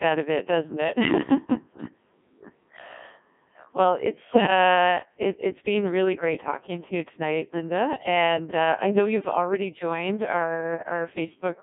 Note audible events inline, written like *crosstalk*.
that a bit, doesn't it? *laughs* Well, it's uh, it, has been really great talking to you tonight, Linda. And uh, I know you've already joined our our Facebook